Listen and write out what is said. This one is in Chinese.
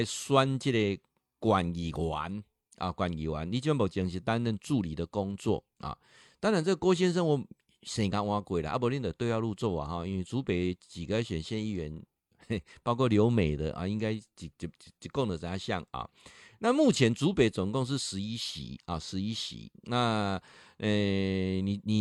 算这个管理员。啊，管理员，你全部不是担任助理的工作啊。当然，这郭先生，我谁刚挖鬼了，阿伯林的都要入座啊！哈，因为竹北几个选县议员，包括留美的啊，应该几几几共的在下啊。那目前竹北总共是十一席啊，十一席。那呃，你你